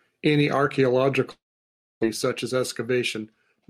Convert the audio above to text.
Any archaeological such as excavation,